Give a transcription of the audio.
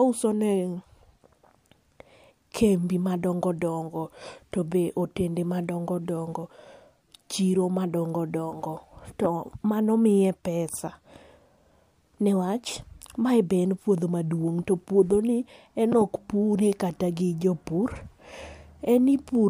ouso ne kembe madongo dongo to be otende ma dongo dongo, chiro ma dongodongo to mano miye pesa ne wach mae be en puodho maduong to puodho ni en ok pure kata gi jopur en ipure